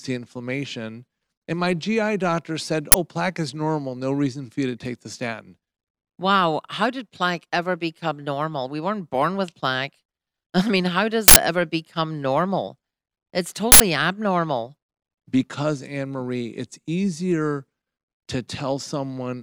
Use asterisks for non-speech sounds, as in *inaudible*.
the inflammation. And my GI doctor said, oh, plaque is normal. No reason for you to take the statin. Wow. How did plaque ever become normal? We weren't born with plaque. *laughs* I mean, how does it ever become normal? It's totally abnormal because Anne Marie, it's easier to tell someone